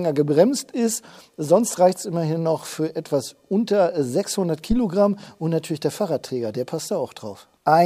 gebremst ist. Sonst reicht es immerhin noch für etwas unter 600 Kilogramm und natürlich der Fahrradträger, der passt hast du auch drauf. Ein